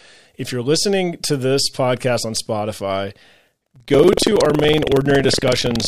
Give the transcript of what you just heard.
if you're listening to this podcast on Spotify, go to our main ordinary discussions